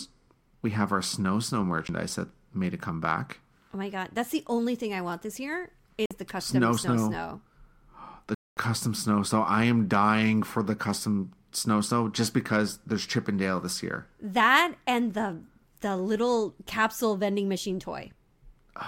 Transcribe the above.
we have our snow snow merchandise that made a comeback oh my god that's the only thing i want this year is the custom snow snow, snow. snow. the custom snow so i am dying for the custom Snow Snow just because there's Chip 'n' Dale this year. That and the the little capsule vending machine toy. Oh